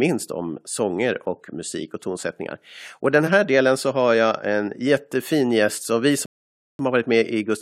minst om sånger och musik och tonsättningar. Och den här delen så har jag en jättefin gäst som vi som har varit med i Gustaf